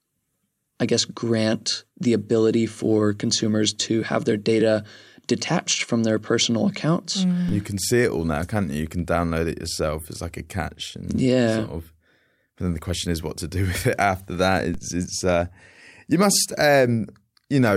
I guess, grant the ability for consumers to have their data detached from their personal accounts. Mm. You can see it all now, can't you? You can download it yourself. It's like a catch. And yeah. Sort of, but then the question is what to do with it after that. It's, it's uh, you must, um, you know,